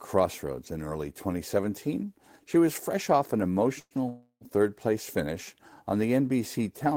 crossroads in early 2017. She was fresh off an emotional third place finish on the NBC talent